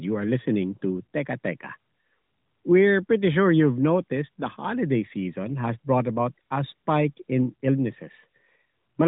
you are listening to Teka Teka. We're pretty sure you've noticed the holiday season has brought about a spike in illnesses.